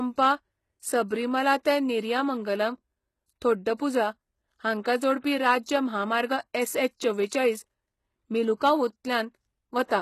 पंपा, सबरीमाला ते नेरियामंगलम, थोडुपुझा हांकां जोडपी राज्य म्हामार्ग एसएच चवेचाळीस मेलुकावूंतल्यान वता.